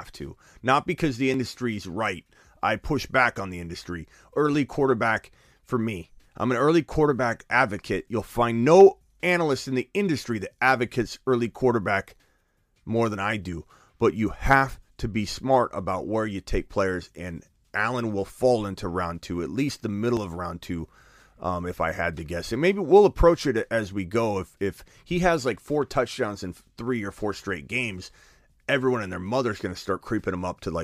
to, not because the industry's right I push back on the industry. Early quarterback for me. I'm an early quarterback advocate. You'll find no analyst in the industry that advocates early quarterback more than I do, but you have to be smart about where you take players, and Allen will fall into round two, at least the middle of round two. Um, if I had to guess. And maybe we'll approach it as we go. If if he has like four touchdowns in three or four straight games, everyone and their mother's going to start creeping him up to like